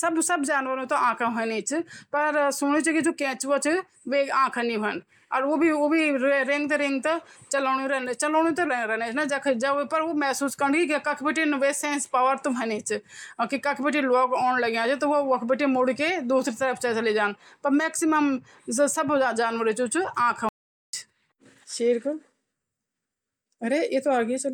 सब जानवरो तह आंखा ह्वान्दी ची पर सुनी ची जो केचुवा ची वेका आंखा नि वंड और वो भी रेंगता रेंगता चालोदु रंदु जख जावे पर वो महसूस कैंदी की खख बैठहिन् वे सेंस पावर त वन्दी ची की कख बैथिन ल्वाग ाउंड लगया तब वो वख बैथिन मुड़के दूसरी तरफ चली जांद पर मैक्सिमम जो सब जानवर आंख ची